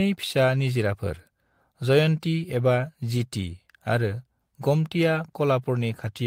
फिसा निजिराफोर, जयंती एबा जीती आरो गोमतीया कोल्हापुरनि खाथियाव